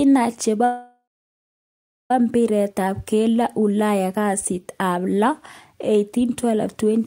chebo mbiret ab keldo Ulaya kasit ab lo 08.12.2018: